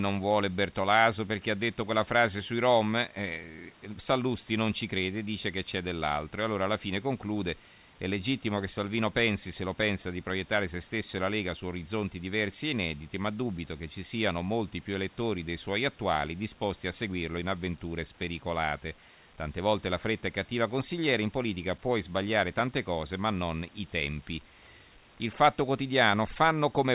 non vuole Bertolaso? Perché ha detto quella frase sui Rom? Eh, Sallusti non ci crede, dice che c'è dell'altro. E allora alla fine conclude: è legittimo che Salvino pensi, se lo pensa, di proiettare se stesso e la Lega su orizzonti diversi e inediti, ma dubito che ci siano molti più elettori dei suoi attuali disposti a seguirlo in avventure spericolate. Tante volte la fretta è cattiva consigliere, in politica puoi sbagliare tante cose, ma non i tempi. Il Fatto Quotidiano, fanno come